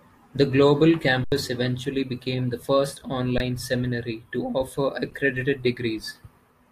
The global campus eventually became the first online seminary to offer accredited degrees.